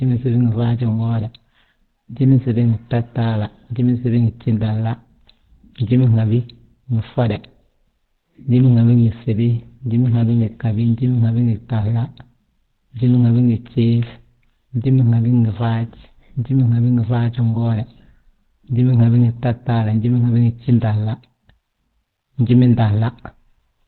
njiminsibi ngi faajingooda, njiminsibi ngi gtahtaala, njiminsibi ngi gjintahla, njiminhabi, njiminhabi ngi ffoda, njiminhabi ngi gsibi, njiminhabi ngi gtahla, njiminhabi ngi gjiif, njiminhabi ngi faaj, njiminhabi ngi faajingooda, njiminhabi ngi gtahtaala, njiminhabi ngi gjintahla, njimintahla.